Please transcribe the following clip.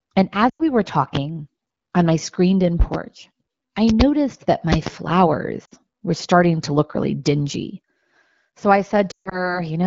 and as we were talking on my screened in porch, I noticed that my flowers were starting to look really dingy. So I said to her, You